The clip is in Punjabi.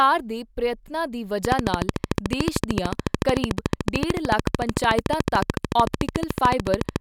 ਦੇ ਪ੍ਰਯਤਨਾਂ ਦੀ ਵਜ੍ਹਾ ਨਾਲ ਦੇਸ਼ ਦੀਆਂ ਕਰੀਬ ਡੇਢ ਲੱਖ ਪੰਚਾਇਤਾਂ ਤੱਕ ਔਪਟੀਕਲ ਫਾਈਬਰ